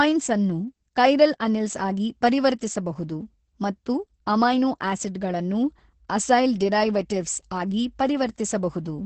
ಅಮೈನ್ಸನ್ನು chiral anils ಆಗಿ ಪರಿವರ್ತಿಸಬಹುದು ಮತ್ತು ಅಮೈನೋ ಆಸಿಡ್ ಗಳನ್ನು ಅಸೈಲ್ ಡಿರೈವೆಟಿವ್ಸ್ ಆಗಿ ಪರಿವರ್ತಿಸಬಹುದು.